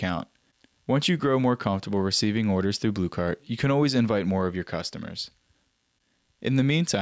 account. Once you grow more comfortable receiving orders through BlueCart, you can always invite more of your customers. In the meantime,